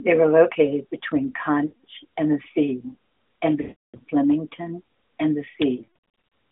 They were located between Connage and the sea, and Flemington and the sea.